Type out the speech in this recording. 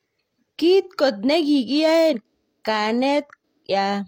kikiit kot ne kikiyoen kanaanet ya kakubata